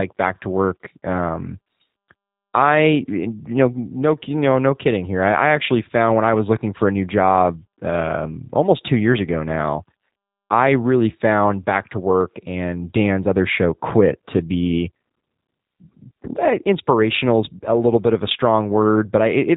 like Back to Work. Um, I you know no you know no kidding here. I, I actually found when I was looking for a new job um, almost two years ago now. I really found Back to Work and Dan's other show Quit to be uh, inspirational is a little bit of a strong word, but I, it,